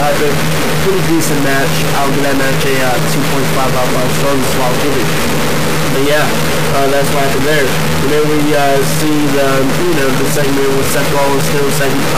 happened. Pretty decent match. I'll give that match a uh, 2.5 out of 5 stars. That's what I'll give it. But yeah, uh, that's what happened there. And then we uh, see the you know the segment with Seth Rollins still. Seth,